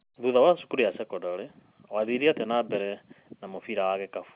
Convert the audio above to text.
Thutha wa cukuru ya cekondarĩ, wathire atĩa na mbere na mũbira wa gĩkabũ?